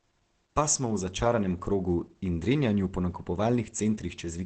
Pa smo v začaranem krogu in drenjanju po nakupovalnih centrih čez